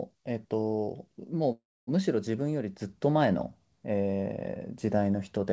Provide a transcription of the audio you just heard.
う、えっと、もうむしろ自分よりずっと前の、えー時代の人